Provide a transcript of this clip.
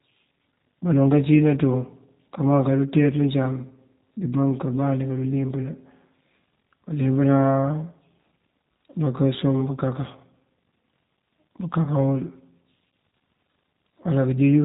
Baloŋ kanţíj banţoŋ kamaŋ keentiyent uncáam dí bank këmbandí keeleempëna. Këleempënáa mëmbá soŋ bënkankan, pënkankan uwël uwala kanjeej